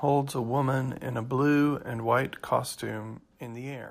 holds a woman in a blue and white costume in the air.